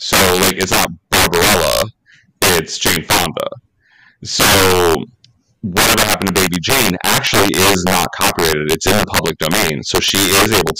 So like it's not Barbarella, it's Jane Fonda. So whatever happened to baby Jane actually is not copyrighted. It's in the public domain. So she is able